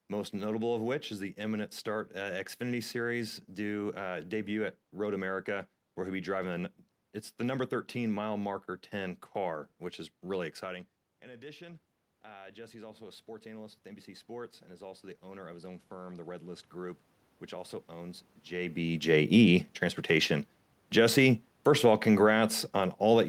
most notable of which is the imminent start uh, Xfinity Series due uh, debut at Road America, where he'll be driving. the it's the number 13 mile marker 10 car, which is really exciting. In addition, uh, Jesse's also a sports analyst with NBC Sports and is also the owner of his own firm, the Red List Group, which also owns JBJE Transportation. Jesse, first of all, congrats on all that you've